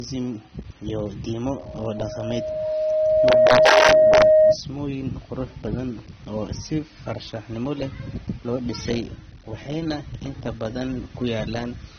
Buddhism, iyo diimo kale oo dhaqameed. Macbudyadu waa dhismooyin qurux badan oo si farshaxanimo leh loo dhisay, waxayna inta badan ku yaallaan